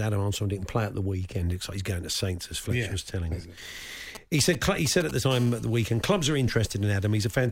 Adam Armstrong didn't play at the weekend, it's like he's going to Saints, as Fletcher yeah, was telling us. He said he said at the time at the weekend, clubs are interested in Adam. He's a